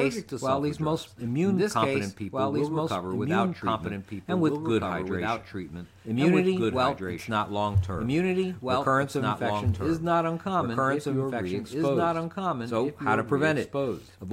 allergic to sulfa drugs. In this case, well, at least most immune competent people will recover without treatment and with good hydration. Immunity, well, it's not long term. Recurrence of infection is not uncommon if you're re exposed.